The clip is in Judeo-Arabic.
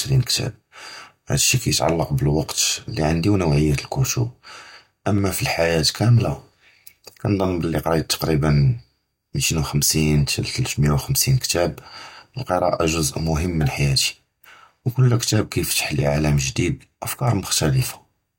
וְעֶשְרִין קִתַאב, הַדָּא שִׁי כִּיַּתְעַלֶק בְּלוַקְת וְנוּוַעִיַּת הַקִּתַאב, אִמָא פְחַיַאת כָּמְלָה כּנְצַנּ בְּלִי קְרֵית תְּקְרִיבָאן, מֵיתֵין וְחֻמְשִין לִתְלְתִּמִיָּה קִתַאב, הַקְּרָאָה גּ'וּזּ מְהִם מִן חַיַּאתִי וְכּול קִתַאב כִּיַּפְתַחְלִי עָלַם גְ'דִיד, אַפְכָּאר מֻכְתַלְפָה.